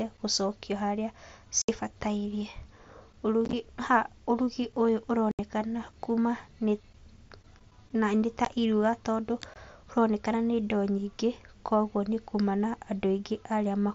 gũcokio harĩa cibatairie. Ha ũrugi ũyũ ũronekana kuma nĩ ta iruga tondũ kũronekana nĩ indo nyingĩ, koguo nĩ kuma na andũ aingĩ arĩa